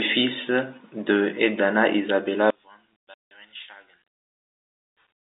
fils de et d'Anna Isabella van Beieren-Schagen.